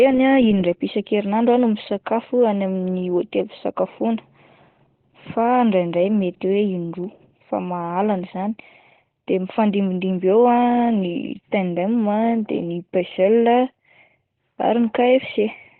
ah indraipa isan-kerinandro aho no misakafo any amin'ny hotely fisakafoana fa ndraindray mety hoe indroa fa mahalana izany, de mifandimbindimby eo ah ny Tend'M, ny Puzzle ary ny KFC.